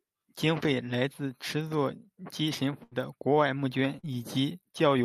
经费来自池作基神父的国外募款，以及教友